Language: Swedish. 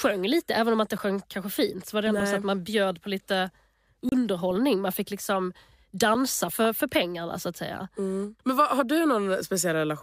sjöng lite, även om man inte sjöng kanske fint. Så var det ändå Nej. så att man bjöd på lite underhållning. Man fick liksom dansa för, för pengarna så att säga. Mm. Men vad, har du någon speciell relation